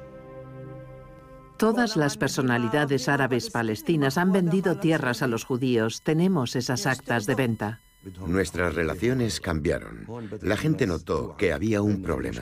Todas las personalidades árabes palestinas han vendido tierras a los judíos. Tenemos esas actas de venta. Nuestras relaciones cambiaron. La gente notó que había un problema.